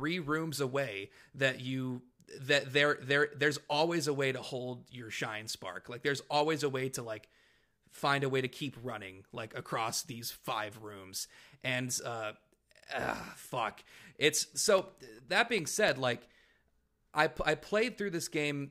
rooms away that you that there there there's always a way to hold your shine spark. Like there's always a way to like find a way to keep running like across these five rooms and uh, ugh, ah, fuck it's so that being said like I, I played through this game